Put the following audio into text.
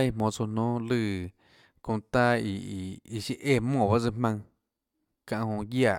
iã jmonå tsouã jnónâ lùã çounã taâ iã ii siâ éã monè bahâ tsøã jmaønã çánã jonã guiaè